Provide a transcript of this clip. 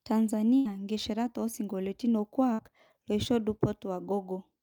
Tanzania:Nkishirat osingoliotin okuak loishodupoto Wagogo.